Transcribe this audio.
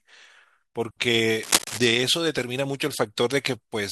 porque de eso determina mucho el factor de que pues